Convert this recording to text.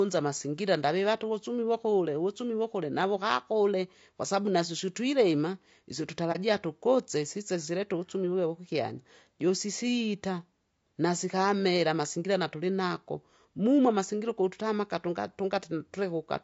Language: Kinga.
amasingira, ndaviva tukusumi vukule, uvusumi vukule navukakule, kwasabau nasusu twilima, isyo tutarajia tukose sise silete uvuchumi wuve vukukyanya. Jusisita, nasikamela amasingira natulinako, mumwe amasingira ukutamaka tunga- tungatini tuleke